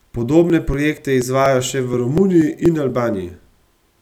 Podobne projekte izvajajo še v Romuniji in Albaniji.